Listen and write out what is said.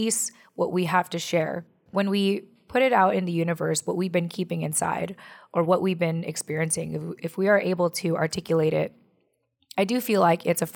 release what we have to share, when we put it out in the universe, what we've been keeping inside or what we've been experiencing, if, we are able to articulate it, I do feel like it's a